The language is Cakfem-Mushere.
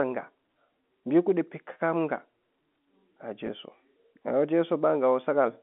nga ɓi ku ɗi pe kɨkam nga a jesu, nga ku jesu ɗang ba nga ku sakal